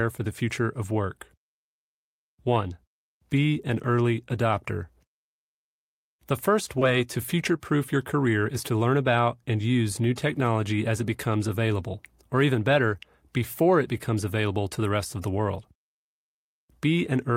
for the future of work. 1. Be an early adopter. The first way to future proof your career is to learn about and use new technology as it becomes available, or even better, before it becomes available to the rest of the world. Be an